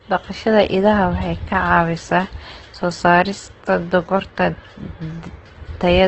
Dhaqashada idaha waxay ka caawisaa soo saarista dhogorta tayada